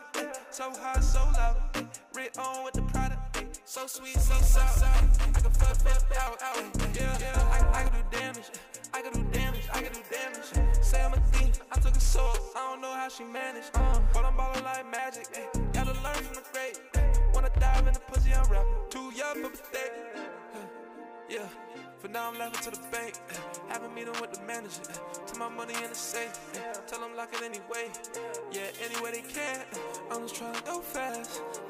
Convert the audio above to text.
So high, so loud, red on with the product. So sweet, so sour. I can fuck baby hours. Yeah, I, I can do damage. I can do damage. I can do damage. Say I'm a thief. I took a soul. I don't know how she managed. Uh, but I'm ballin' like magic. Eh. Gotta learn from the great. Eh. Wanna dive in the pussy, I'm rapping. Too young for mistake. Yeah, for now I'm laughing to the bank. having a meeting with the manager. To my money in the safe. Tell them lock it anyway. Yeah, anyway they can. I'm just trying to go fast.